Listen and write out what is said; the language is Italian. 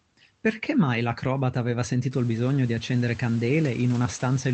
Perché mai l'acrobata aveva sentito il bisogno di accendere candele in una stanza